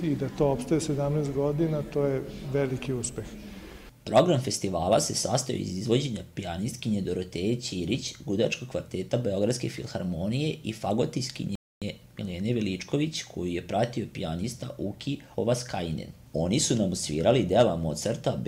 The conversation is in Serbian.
i da to obstaje 17 godina, to je veliki uspeh. Program festivala se sastoji iz izvođenja pijanistkinje Doroteje Ćirić, gudačkog kvarteta Beogradske filharmonije i fagotiskinje Milene Veličković, koju je pratio pijanista Uki Ovaskajinen. Oni su nam svirali dela Mozarta,